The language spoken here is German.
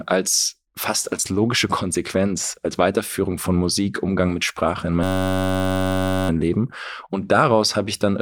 als fast als logische Konsequenz, als Weiterführung von Musik, Umgang mit Sprache in mein Leben. Und daraus habe ich dann